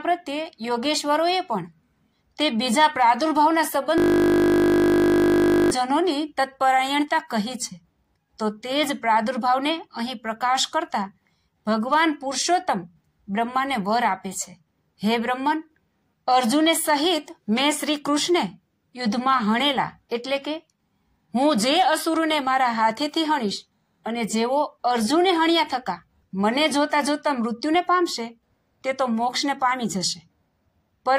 પ્રત્યે યોગેશ્વરોએ પણ તે બીજા પ્રાદુર્ભાવના સંબંધથી જનોની તત્પરાયણતા કહી છે તો તે જ પ્રાદુર્ભાવને અહીં પ્રકાશ કરતા ભગવાન પુરુષોત્તમ બ્રહ્માને વર આપે છે હે બ્રહ્મન અર્જુને સહિત મેં શ્રી કૃષ્ણને યુદ્ધમાં હણેલા એટલે કે હું જે અસુરોને મારા હાથેથી હણીશ અને જેવો અર્જુને હણ્યા થકા મને જોતા જોતા મૃત્યુને પામશે તે તો મોક્ષને પામી જશે